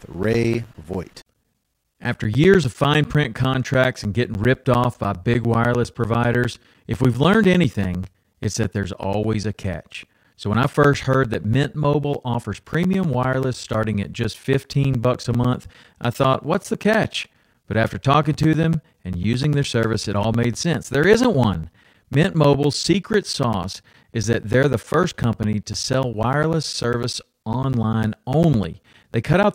Ray Voigt. After years of fine print contracts and getting ripped off by big wireless providers, if we've learned anything, it's that there's always a catch. So when I first heard that Mint Mobile offers premium wireless starting at just 15 bucks a month, I thought, what's the catch? But after talking to them and using their service, it all made sense. There isn't one. Mint Mobile's secret sauce is that they're the first company to sell wireless service online only. They cut out